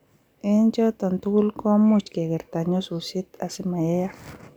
eng choto tugul, ko much kegerta nyasusiet asimayeyak